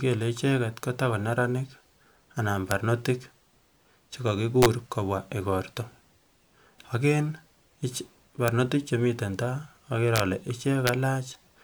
ikere ile icheket kotakoneranik anan barnotik chekokikur kobwa igorto ak en barnotiik chemiten taa ikere ile ichek kalach